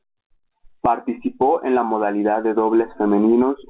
Participó en la modalidad de Dobles femeninos